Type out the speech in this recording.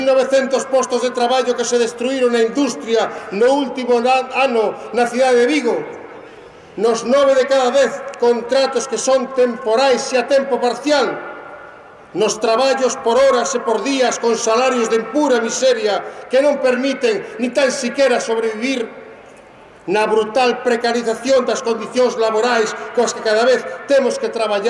3.900 postos de traballo que se destruíron na industria no último ano na cidade de Vigo, nos 9 de cada 10 contratos que son temporais e a tempo parcial, nos traballos por horas e por días con salarios de pura miseria que non permiten ni tan siquiera sobrevivir na brutal precarización das condicións laborais coas que cada vez temos que